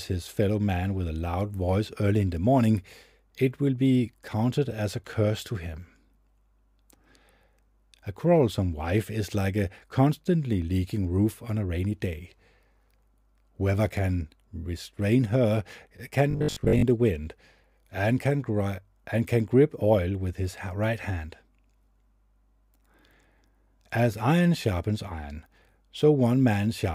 his fellow man with a loud voice early in the morning, it will be counted as a curse to him. A quarrelsome wife is like a constantly leaking roof on a rainy day. Whoever can restrain her, can restrain the wind, and can, gri- and can grip oil with his right hand. As iron sharpens iron, so one man